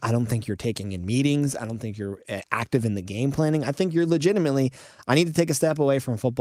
I don't think you're taking in meetings. I don't think you're eh, active in the game planning. I think you're legitimately, I need to take a step away from football